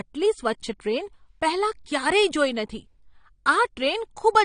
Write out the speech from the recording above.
આટલી સ્વચ્છ ટ્રેન પહેલાં ક્યારેય જોઈ નથી! આ ટ્રેન ખૂબ